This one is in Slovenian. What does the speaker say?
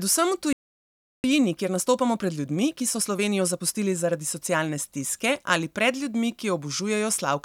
Predvsem v tujini, kjer nastopamo pred ljudmi, ki so Slovenijo zapustili zaradi socialne stiske, ali pred ljudmi, ki obožujejo Slavka